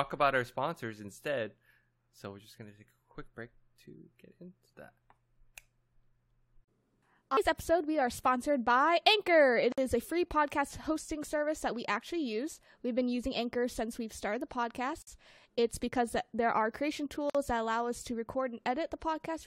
about our sponsors instead. So we're just gonna take a quick break to get into that. On this episode, we are sponsored by Anchor. It is a free podcast hosting service that we actually use. We've been using Anchor since we've started the podcast. It's because there are creation tools that allow us to record and edit the podcast